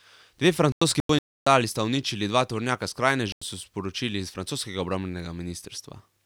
Dve francoski letali sta uničili dva tovornjaka skrajnežev, so sporočili iz francoskega obrambnega ministrstva.